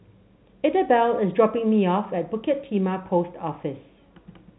Idabelle is dropping me off at Bukit Timah Post Office